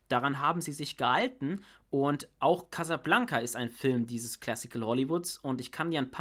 daran haben sie sich gehalten und auch Casablanca ist ein Film dieses Classical Hollywoods und ich kann dir ein